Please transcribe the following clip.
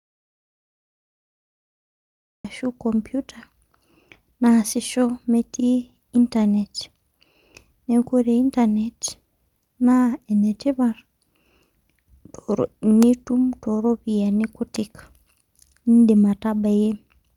meetae ashu computer naasisho meeti internet neeku ore internet naa ene tipat nitum too ropiani kutik nidin atabaki